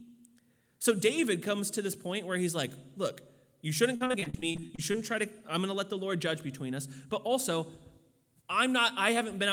So David comes to this point where he's like, look, you shouldn't come against me. You shouldn't try to, I'm going to let the Lord judge between us. But also, I'm not, I haven't been